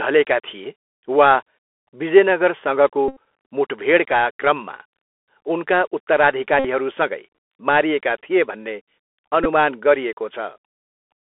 ढलेका थिए वा विजयनगरसँगको मुठभेडका क्रममा उनका उत्तराधिकारीहरूसँगै मारिएका थिए भन्ने अनुमान गरिएको छ।